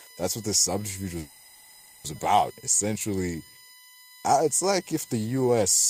that's what this subterfuge was about. Essentially, it's like if the U.S.